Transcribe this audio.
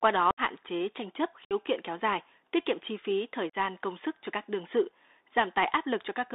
Qua đó hạn chế tranh chấp khiếu kiện kéo dài, tiết kiệm chi phí, thời gian, công sức cho các đương sự, giảm tải áp lực cho các cơ